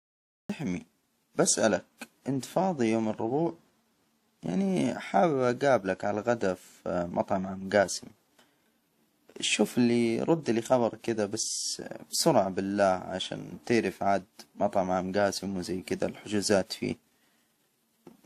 دحمي بسألك إنت فاضي يوم الربوع؟ يعني حابب أجابلك على الغداء في مطعم عم جاسم؟ شوف اللي يرد لي خبر كذا، بس بسرعة بالله عشان تعرف عاد مطعم عام جاسم وزي كذا الحجوزات فيه.